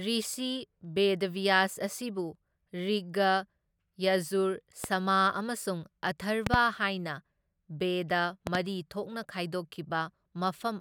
ꯔꯤꯁꯤ ꯕꯦꯗꯕ꯭ꯌꯥꯁ ꯑꯁꯤꯕꯨ ꯔꯤꯒ, ꯌꯖꯨꯔ, ꯁꯥꯃꯥ ꯑꯃꯁꯨꯡ ꯑꯊꯔꯕ ꯍꯥꯏꯅ ꯕꯦꯗꯥ ꯃꯔꯤ ꯊꯣꯛꯅ ꯈꯥꯏꯗꯣꯛꯈꯤꯕ ꯃꯐꯝ